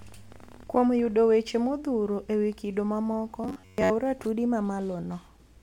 Kuom yudo weche modhuro ewi kido mamoko ,yaw ratudi mamalo no.